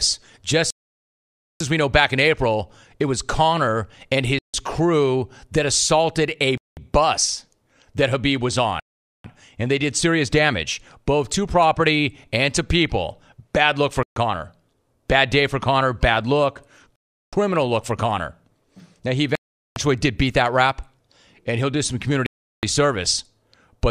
this. Just as we know back in April, it was Conor and his crew that assaulted a bus that Khabib was on, and they did serious damage, both to property and to people. Bad look for Conor. Bad day for Conor. Bad look. Criminal look for Conor. Now, he eventually did beat that rap, and he'll do some community service, but